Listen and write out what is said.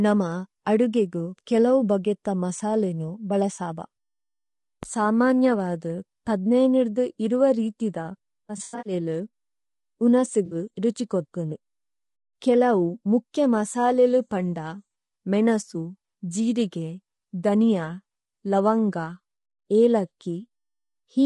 നമാ അദഗിഗി കിലവ ബഗിതദ മസാലലിന ബലസാവാ। സാമാനിയവാദ പദനിയനിദദ ഇരവാ രിതിദ മസാലലിന ഉനസിഗി രിചികഊടപണി। കിളാഉ മഊകിയ മസാലലിലി പംഡാ മനസം, ജിരിഗി, ദണിയ, ലവാംഗാ, ഏലാകി,